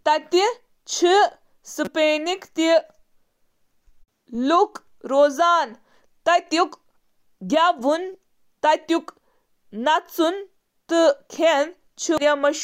تہٕ انفرادی میکسیکن کس ثقافتس پیٹھ خاندٲنی تعلقات، جنس، مذہب، مقام تہٕ سمأجی طبقک اثر